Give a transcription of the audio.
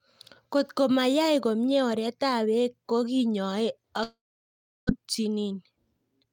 Kotko mayae komie oret ab peek ko kinyoe oxybutynin